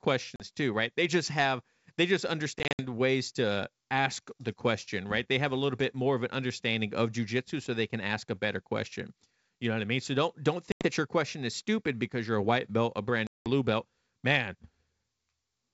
questions too, right? They just have they just understand ways to ask the question, right? They have a little bit more of an understanding of jujitsu so they can ask a better question. You know what I mean? So don't don't think that your question is stupid because you're a white belt, a brand blue belt. Man,